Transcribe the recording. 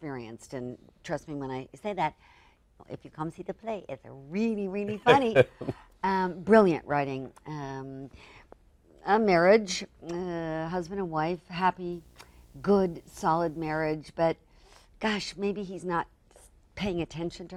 experienced. And trust me when I say that, if you come see the play, it's really, really funny. um, brilliant writing. Um, a marriage, uh, husband and wife, happy, good, solid marriage. But gosh, maybe he's not paying attention to